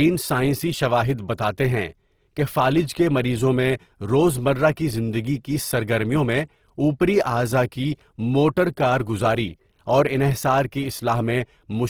ترین سائینسی شواہد بتاتے ہیں کہ فالج کے مریضوں میں روز مرہ کی زندگی کی سرگرمیوں میں اوپری اعضاء کی موٹر کارگزاری اور انحصار کی اصلاح میں